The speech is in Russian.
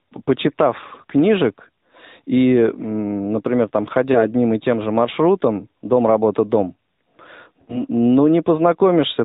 почитав книжек и, например, там, ходя одним и тем же маршрутом, дом, работа, дом, ну, не познакомишься